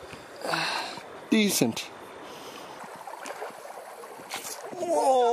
Decent. Whoa!